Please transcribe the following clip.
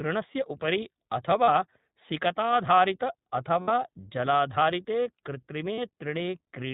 उपरि, अथवा सिकताधारित अथवा जलाधारिते कृत्रिमे तृणे